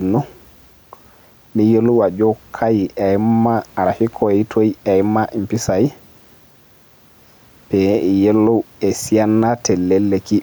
ino, niyiolou ajo kai eima arashu koitoi eima impisai, pee iyiolou esiana teleleki